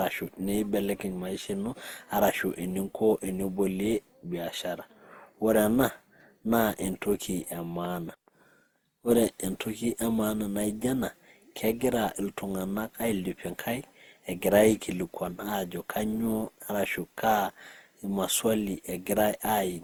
arashu nimbelekeny maisha ino ashu eninko pee ibolie biashara. Ore ena naa entoki e maana